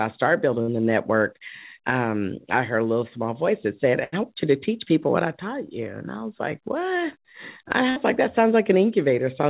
I started building the network. Um, I heard a little small voice that said, And I want you to teach people what I taught you. And I was like, What? And I was like, That sounds like an incubator. So